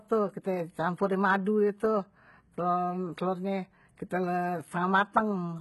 tuh kite campurin madu itu telurnya kite setengah matang